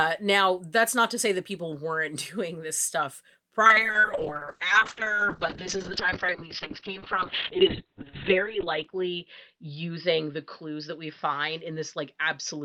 now, that's not to say that people weren't doing this stuff prior or after but this is the time frame these things came from it is very likely using the clues that we find in this like absolutely